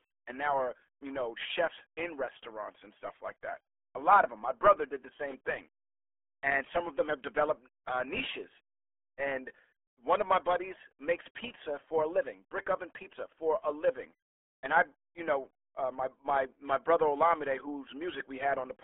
and now are, you know, chefs in restaurants and stuff like that. A lot of them. My brother did the same thing. And some of them have developed uh, niches. And one of my buddies makes pizza for a living, brick oven pizza for a living. And I, you know, uh, my my my brother Olamide, whose music we had on the